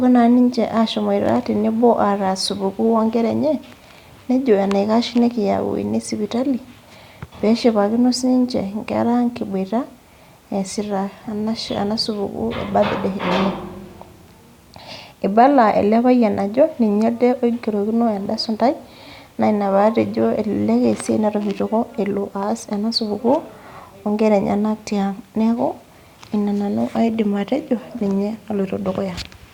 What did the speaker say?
naa ninche ashomoita tenebo ataas supukuu onkera enye, nejo enaikash nikiyau ene sipitali, peshipakino sininche inkera ang' kiboita, eesita ena supukuu e birthday enye. Ibala ele payian ajo, ninye ade oigerokino enda suntai, naa ina patejo elelek esiai natomitioko elo aas ena supukuu, onkera enyanak tiang'. Neeku ina nanu aidim atejo, ninye naloito dukuya tene.